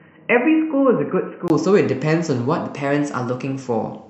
every school is a good school so it depends on what parents are looking for